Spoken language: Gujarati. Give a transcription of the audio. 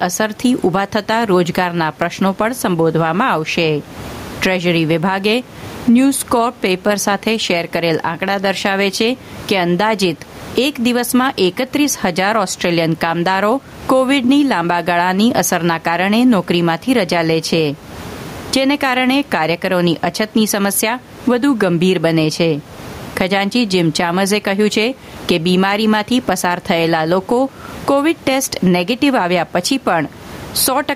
અસરથી ઊભા થતા રોજગારના પ્રશ્નો પણ સંબોધવામાં આવશે ટ્રેઝરી વિભાગે ન્યૂઝ કોર્પ પેપર સાથે શેર કરેલ આંકડા દર્શાવે છે કે અંદાજિત એક દિવસમાં એકત્રીસ હજાર ઓસ્ટ્રેલિયન કામદારો કોવિડની લાંબા ગાળાની અસરના કારણે નોકરીમાંથી રજા લે છે જેને કારણે કાર્યકરોની અછતની સમસ્યા વધુ ગંભીર બને છે ખજાનચી જીમ ચામઝે કહ્યું છે કે બીમારીમાંથી પસાર થયેલા લોકો કોવિડ ટેસ્ટ નેગેટિવ આવ્યા પછી પણ સો